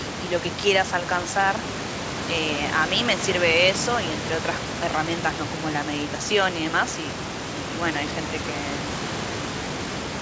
y- y lo que quieras alcanzar, Eh, a mí me sirve eso y entre otras herramientas, ¿no? Como la meditación y demás. Y, y bueno, hay gente que...